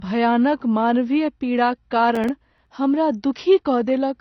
भयानक मानवीय पीड़ाक कारण हमरा दुखी कऽ देलक।